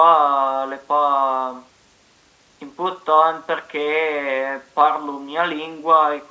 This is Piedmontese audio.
pa al e pa impurtant përché parlu mia lingua e